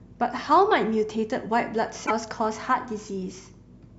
but how might mutated white blood cells cause heart disease